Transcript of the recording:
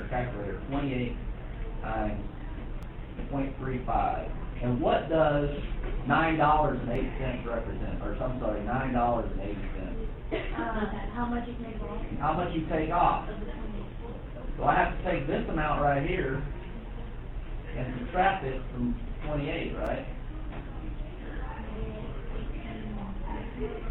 our calculator, twenty-eight times point three five. And what does nine dollars and eight cents represent, or I'm sorry, nine dollars and eighty cents? Uh, how much you take off? How much you take off. So I have to take this amount right here subtract it from 28, right? I'm